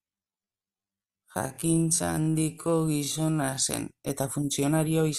Jakintza handiko gizona zen, eta funtzionario